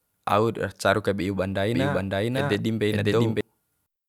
Aura caru kai ba iu ba ndai na ede di mbeina dou